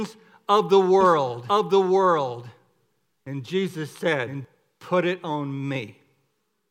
of the world. And Jesus said, Put it on me.